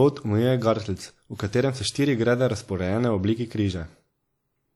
Plot omejuje gartlc, v katerem so štiri grede razporejene v obliki križa.